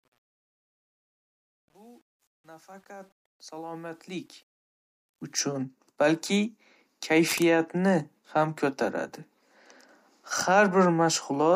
ko'raman. Bu nafaqat salomatlik uchun, balki kayfiyatni ham ko'taradi. Har bir mashg'ulot